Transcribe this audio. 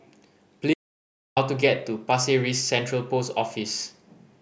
please how to get to Pasir Ris Central Post Office